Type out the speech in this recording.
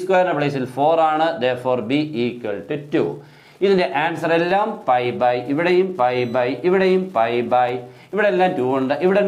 സ്ക്വയറിന് പ്ലേസിൽ ഫോർ ആണ് day four B equal to two ഇതിൻ്റെ ആൻസർ എല്ലാം പൈ ബൈ ഇവിടെയും പൈ ബൈ ഇവിടെയും പൈ ബൈ ഇവിടെ എല്ലാം ടു ഉണ്ട് ഇവിടെ